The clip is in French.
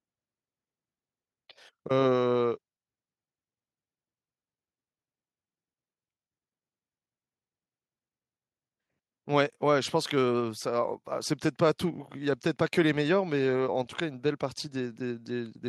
Euh, ouais, ouais, je pense que ça, bah, c'est peut-être pas tout. Il y a peut-être pas que les meilleurs, mais euh, en tout cas, une belle partie des, des, des- des